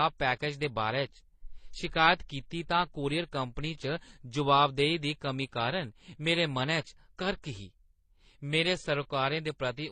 Package दे बारै च शिकायत कीती तां कूरियर कंपनी च जवाबदेही दी कमी कारण मेरे मनै च करक ही। मेरे सरोकारें दे प्रति